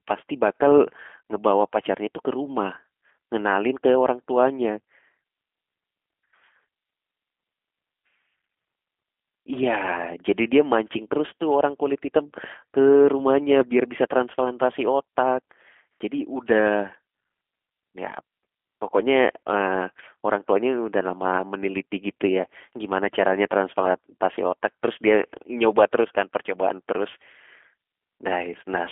pasti bakal ngebawa pacarnya itu ke rumah, ngenalin ke orang tuanya. Iya, jadi dia mancing terus tuh orang kulit hitam ke rumahnya biar bisa transplantasi otak. Jadi udah ya pokoknya eh, orang tuanya udah lama meneliti gitu ya, gimana caranya transplantasi otak. Terus dia nyoba terus kan percobaan terus. Nah, nah